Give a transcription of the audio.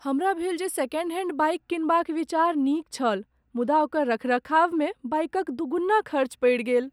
हमरा भेल जे सेकेंड हैंड बाइक किनबाक विचार नीक छल मुदा ओकर रखरखावमे बाइकक दूगुन्ना खर्च पड़ि गेल।